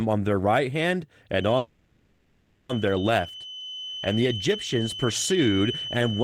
on their right hand and on their left. And the Egyptians pursued and went in after them